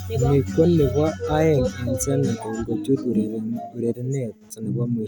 Ni konipo aeng eng Senegal kochut ureremet nebo